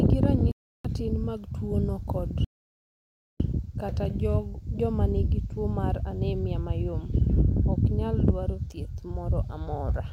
nigi ranyisi matin mag tuwono kod/kata joma nigi tuwo mar anemia mayom, ok nyal dwaro thieth moro amora.